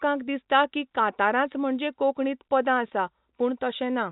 लोकांक दिसता की कांतारांच म्हणजे कोंकणींत पदां आसां, पूण तशें ना.